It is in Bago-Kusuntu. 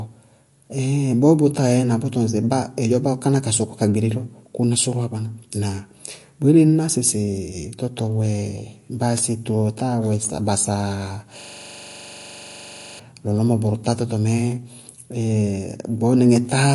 bɔɔ ɛɛin bɔɔ bʋʋ yɛ na bʋ táa tʋñsɩ ɩdzɔbá káná ka sɔkɔ ka gbelélɔ, kʋná sʋrʋwá báná. Na bʋ yelé ŋñná sɩsɩ tɔtɔ wɛ báasé tʋ táa wɛ basaa, lɔlɔñbɔ bʋrʋ táa tɔtɔ mɛɛ, gbɔɔnɩŋɛ táa,